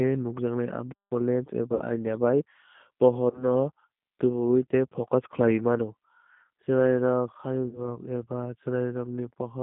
nukjaknai abo lens eba aina bai pohorno tubuwui tei focus khlaiwi mano. Chwrairok hayungrok eba chwrairokni pohor